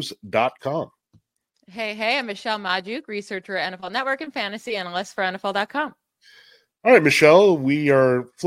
sportingnews.com. Hey, hey, I'm Michelle Magdziuk, researcher at NFL Network and fantasy analyst for NFL.com. All right, Michelle, we are